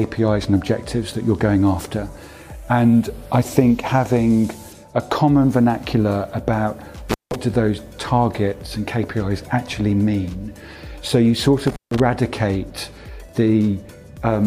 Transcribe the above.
KPIs and objectives that you're going after. And I think having a common vernacular about do those targets and KPIs actually mean? So you sort eradicate the um,